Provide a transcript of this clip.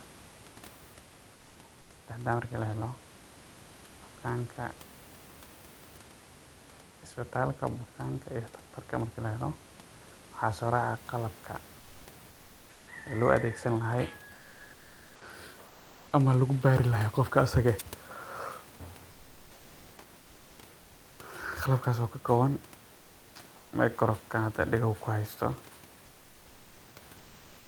sadexdaas markaan helo isbitaalka, bukaanka iyo daqtarka, waxaa soo raaca qalabka loo adeegsan lahaa ama lagu baari lahaa bukaanka, qalabkaas oo ka kooban,